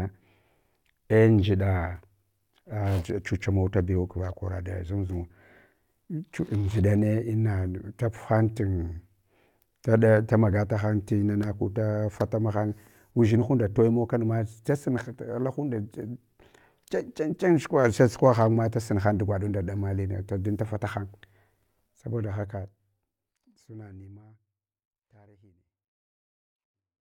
ei ngiɗa chuchamata bewa, va keraɗa zungzunga. Chu njiɗana ina taf han tin taɗaya tamagatahan tinana koda fata mahan udʒinhunda toimau kanama, dasun ha alahunda chan, chan, chan, shukwagha sukwagha da sukwagahenma dasun han rugwaɗunda tɗamalina don tafataham. Saboda haka suna nema tarihine.